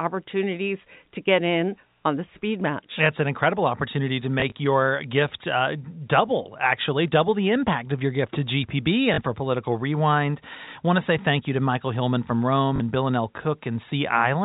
opportunities to get in on the speed match. It's an incredible opportunity to make your gift uh, double, actually, double the impact of your gift to GPB and for Political Rewind. I want to say thank you to Michael Hillman from Rome and Bill and L. Cook in Sea Island,